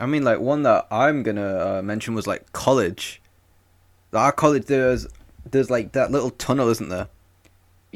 I mean, like one that I'm gonna uh, mention was like college. Our college, there's there's like that little tunnel, isn't there?